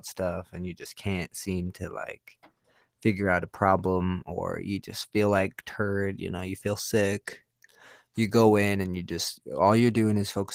stuff and you just can't seem to like figure out a problem or you just feel like turd, you know, you feel sick, you go in and you just all you're doing is focusing